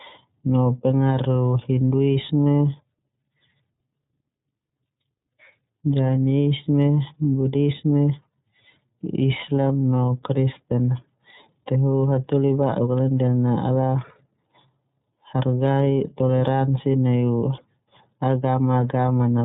no pengaruh hinduisme, jainisme, budishme, islam no